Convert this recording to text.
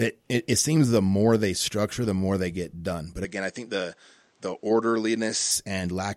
it, it, it seems the more they structure the more they get done but again I think the the orderliness and lack